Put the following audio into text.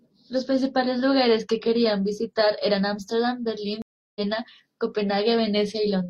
Los principales lugares que quería visitar eran Ámsterdam, Berlín, Viena, Copenhague, Venecia y